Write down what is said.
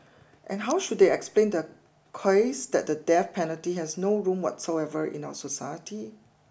and how should they explain their that the death penalty has no room whatsoever in our society